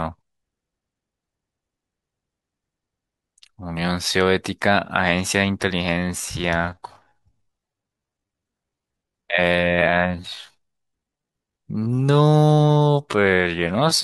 no. Unión Soviética, Agencia de Inteligencia. Eh, no, pues yo no sé,